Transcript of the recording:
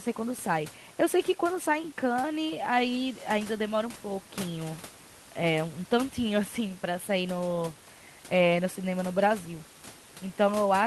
sei quando sai. Eu sei que quando sai em Cannes, aí ainda demora um pouquinho, é, um tantinho assim pra sair no é, no cinema no Brasil. Então eu